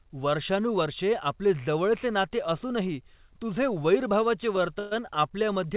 वर्षानुवर्षे आपले जवळचे नाते असूनही तुझे वैरभावाचे वर्तन आपल्यामध्ये